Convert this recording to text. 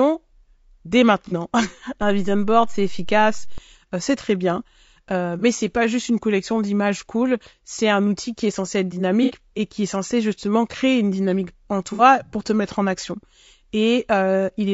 dès maintenant. un vision board, c'est efficace, euh, c'est très bien. Euh, mais c'est pas juste une collection d'images cool, c'est un outil qui est censé être dynamique et qui est censé justement créer une dynamique en toi pour te mettre en action. Et euh, il